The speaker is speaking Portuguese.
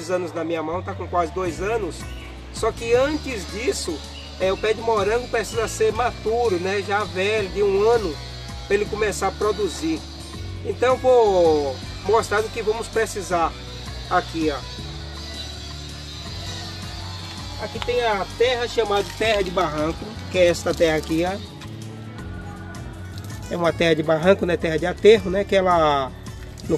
anos na minha mão, está com quase dois anos. Só que antes disso, é, o pé de morango precisa ser maturo, né? já velho, de um ano, para ele começar a produzir. Então vou mostrar do que vamos precisar aqui. Ó. Aqui tem a terra chamada terra de barranco, que é esta terra aqui. Ó é uma terra de barranco, né? Terra de aterro, né? Que ela, no